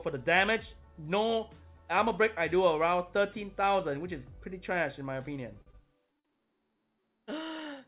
for the damage. No armor break I do around 13,000, which is pretty trash in my opinion.